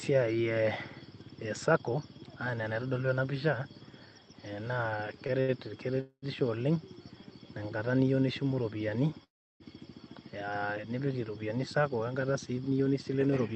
esiai e ee esako anaa enitadolu ena pisha na keret keretisho oleng tenkata niyieu nishum iropiyiani aa nipik iropiyiani sacco arashu enkata